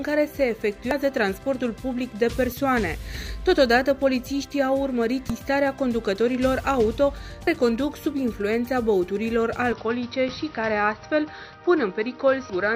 care se efectuează transportul public de persoane. Totodată, polițiștii au urmărit depistarea conducătorilor auto care conduc sub influență influența băuturilor alcoolice și care astfel pun în pericol siguranța